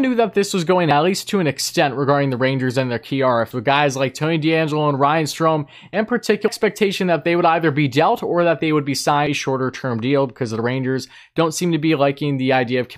knew that this was going to at least to an extent, regarding the Rangers and their key RFAs. With guys like Tony DeAngelo and Ryan Strome in particular, expectation that they would either be dealt or that they would be signed a shorter term deal because the Rangers don't seem to be liking the idea of